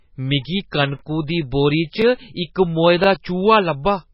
मिगी कनकु दी बोरी च इक मोए दा चूहा लब्भा।